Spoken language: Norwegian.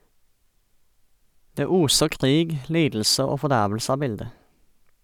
Det oser krig, lidelse og fordervelse av bildet.